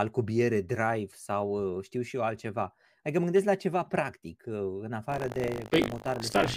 alcubiere, drive sau uh, știu și eu altceva. Adică mă gândesc la ceva practic, uh, în afară de păi, motoarele Starship.